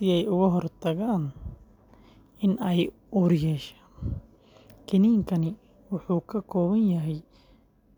ay uga hortagaan in ay uur yeeshaan. Kiniinkani waxa uu ka kooban yahay